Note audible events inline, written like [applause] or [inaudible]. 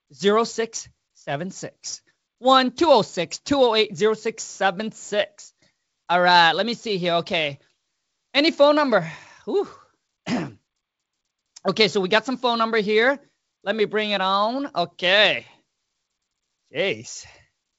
06 Seven six one two oh oh zero six two 1 206 208 0676. All right, let me see here. Okay. Any phone number? [clears throat] okay, so we got some phone number here. Let me bring it on. Okay. Jeez.